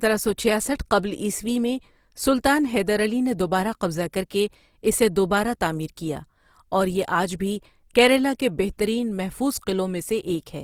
سو چھیاسٹھ قبل عیسوی میں سلطان حیدر علی نے دوبارہ قبضہ کر کے اسے دوبارہ تعمیر کیا اور یہ آج بھی کیرالہ کے بہترین محفوظ قلعوں میں سے ایک ہے۔